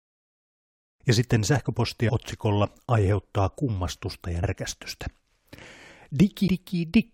Ja sitten sähköpostia otsikolla aiheuttaa kummastusta ja närkästystä. Digi, digi, digi.